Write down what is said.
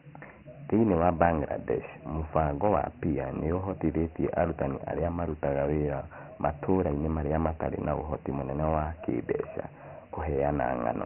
Thĩinĩ wa Bangladesh, mũbango wa PEER nĩ ũhotithĩtie arutani arĩa marutaga wĩra matũũra-inĩ marĩa matarĩ na ũhoti mũnene wa kĩĩmbeca kũheana ng'ano